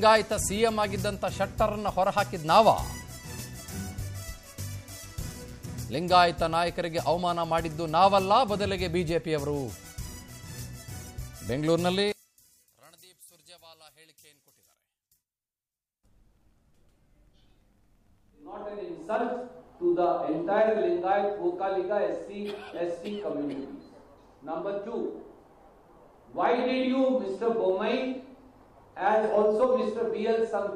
Lingayat C M ಆಗಿದ್ದಂಥ ಶೆಟ್ಟರನ್ನು ಹೊರಹಾಕಿದ್ ನಾವ ಲಿಂಗಾಯತ ನಾಯಕರಿಗೆ ಅವಮಾನ ಮಾಡಿದ್ದು ನಾವಲ್ಲ ಬದಲಿಗೆ ಬಿಜೆಪಿಯವರು ಬೆಂಗಳೂರಿನಲ್ಲಿ ರಣದೀಪ್ ಸುರ್ಜೇವಾಲಾ ಹೇಳಿಕೆಯನ್ನು ಕೊಟ್ಟಿದ್ದಾರೆ to the entire Lingayat Bokalika SC, SC community. Number two, why did you, Mr. Bomai, and also Mr. B.L.